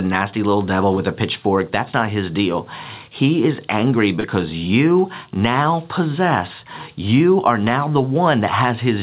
nasty little devil with a pitchfork. That's not his deal. He is angry because you now possess, you are now the one that has his